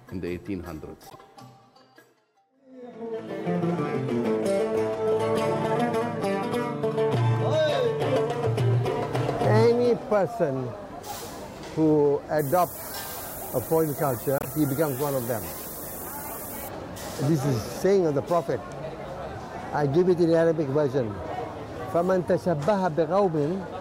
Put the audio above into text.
in the 1800s. Any person who adopts a foreign culture, he becomes one of them. This is saying of the Prophet. I give it in Arabic version. فَمَنْ تَشَبَّهَ بِقَوْمٍ